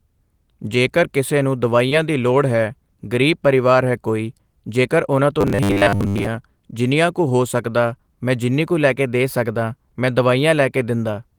ਜੇਕਰ ਕਿਸੇ ਨੂੰ ਦਵਾਈਆਂ ਦੀ ਲੋੜ ਹੈ ਗਰੀਬ ਪਰਿਵਾਰ ਹੈ ਕੋਈ ਜੇਕਰ ਉਨ੍ਹਾਂ ਤੋ ਨਹੀਂ ਲੈ ਹੁੰਦੀਆਂ ਜਿੰਨੀਆਂ ਕੁ ਹੋ ਸਕਦਾ ਮੈੈਂ ਜਿੰਨੀ ਕੁ ਲੈ ਕੇ ਦੇ ਸਕਦਾ ਮੈਂ ਦਵਾਈਆਂ ਲੈ ਕੇ ਦਿੰਦਾ